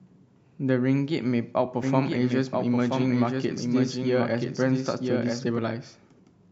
the ringgit may outperform Asia's emerging markets this year as Brent start to